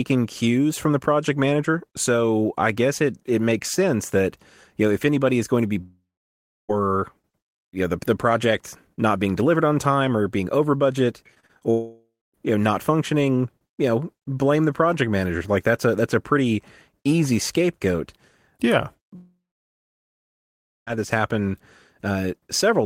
taking cues from the project manager. So I guess it it makes sense that you know if anybody is going to be for you know the the project not being delivered on time or being over budget you know not functioning, you know blame the project manager. Like that's a that's a pretty easy scapegoat. Yeah. had this happen uh, several